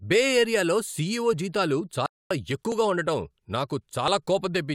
బే ఏరియాలో సిఈఓ జీతాలు చాలా ఎక్కువగా ఉండటం నాకు చాలా కోపం